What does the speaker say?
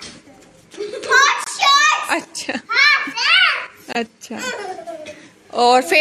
अच्छा अच्छा और